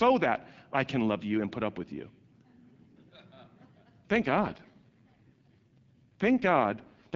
that I can love you and put up with you. Thank God. Thank God